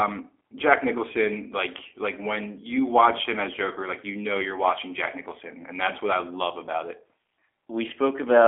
um, Jack Nicholson, like like when you watch him as Joker, like you know you're watching Jack Nicholson, and that's what I love about it. We spoke